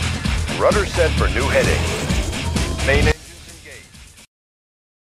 Rudder set for new heading. Main engines engaged.